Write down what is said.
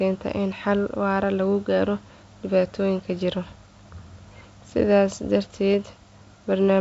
keenta in xal waara laga gaaro dhibaatooyinka jira. Sidaas darteed,